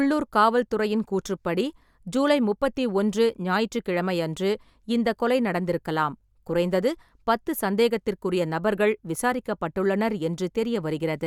உள்ளூர் காவல்துறையின் கூற்றுப்படி, ஜூலை முப்பத்தி ஒன்று ஞாயிற்றுக்கிழமை அன்று இந்த கொலை நடந்திருக்கலாம், குறைந்தது பத்து சந்தேகத்திற்குறிய நபர்கள் விசாரிக்கப்பட்டுள்ளனர் என்று தெரியவருகிறது.